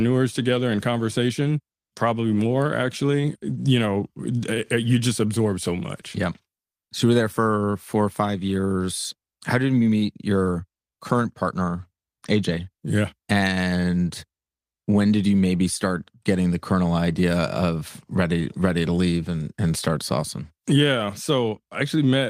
entrepreneurs together in conversation, probably more actually. You know, eh, eh, you just absorb so much. Yeah. So you were there for four or five years. How did you meet your current partner, Ajay? Yeah. And when did you maybe start getting the kernel idea of ready ready to leave and, and start Slauson? Yeah. So I actually met